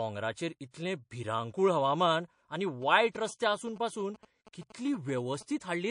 दोंगरांचेर इतलें भिरांकूळ हवामान आनी वायट रस्ते आसून पासून कितली वेवस्थीत हाडली